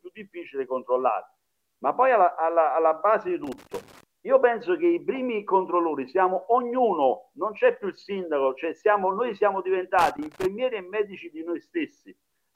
più difficile controllare. Ma poi alla, alla, alla base di tutto, io penso che i primi controllori siamo ognuno, non c'è più il sindaco, cioè siamo, noi siamo diventati infermieri e medici di noi stessi.